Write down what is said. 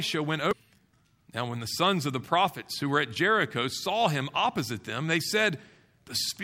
went Now, when the sons of the prophets who were at Jericho saw him opposite them, they said, The spirit